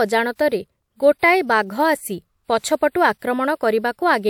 ଅଜାଣତରେ ଗୋଟାଏ ବାଘ ଆସି, ପଛପଟୁ ଆକ୍ରମଣ କରିବାକୁ ଆଗେଇଲା